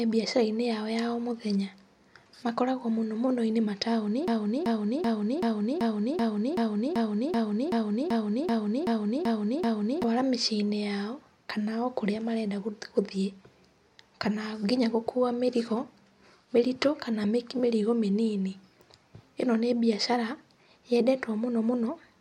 biacara-inĩ yao ya o mũthenya, makoragwo mũno mũno mataũni, kũmatwara mĩciĩ-inĩ yao, kana o kũrĩa marenda gũthiĩ. Kana nginya gũkuwa mĩrigo mĩritũ, kana nginya mĩrigo mĩnini. ĩno nĩ biacara, yendetwo mũno mũno